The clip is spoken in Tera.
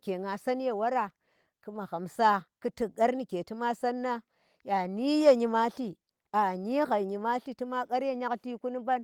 ndike nga san ye wora ku magham ku sa ku tuk qar ndike tuma san nang. Anyi ye nyimalti, anyi hai nyimalti tuma qar ye nyhallir ki ni ban